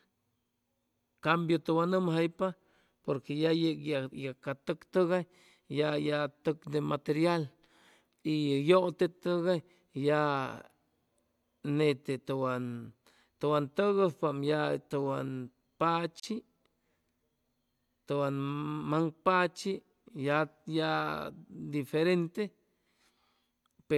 cambiu tʉwan nʉmjaypa porque ya yeg ca tʉk tʉgay ya ya tʉk de material y yʉte tʉgay ya nete tʉwan tʉwan tʉgʉjpaam ya tʉwan pachi tʉwan maŋpachi ya ya diferente